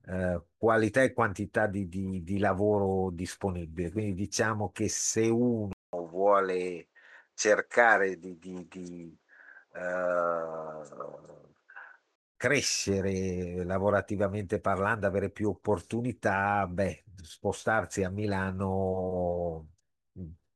eh, qualità e quantità di, di- di lavoro disponibile. Quindi diciamo che se uno vuole cercare eh, crescere lavorativamente parlando, avere più opportunità, beh, spostarsi a Milano mh,